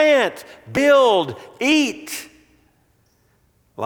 plant, build, eat.